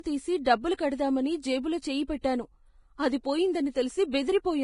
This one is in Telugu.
తీసి డబ్బులు కడదామని జేబులో చేయి పెట్టాను. అది పోయిందని తెలిసి బెదిరిపోయాను!